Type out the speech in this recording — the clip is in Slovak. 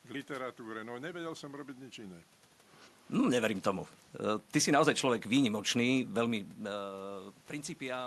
k literatúre. No nevedel som robiť nič iné. No, neverím tomu. E, ty si naozaj človek výnimočný, veľmi e, principiálny